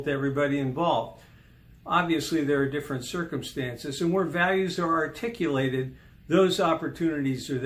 to everybody involved. Obviously, there are different circumstances, and where values are articulated, those opportunities are